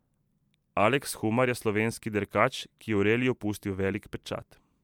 Aleks Humar je slovenski dirkač, ki je v reliju pustil velik pečat.